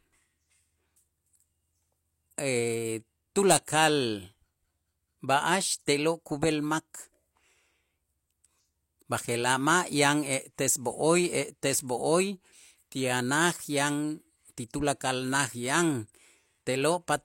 tulakal b'a'ax te'lo' kub'el mak, b'aje'laj ma' e'tes b'o'oy e'tes b'o'oy ti a' naj yan ti tulakal naj yan te'lo'